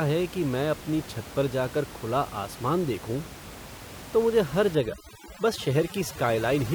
है कि मैं अपनी छत पर जाकर खुला आसमान देखूँ, तो मुझे हर जगह बस शहर की स्काइलाइन ही